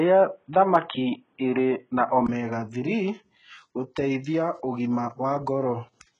Rĩa thamakĩ ĩrĩ na omega 3 gũteĩthagĩa ũgima wa ngoro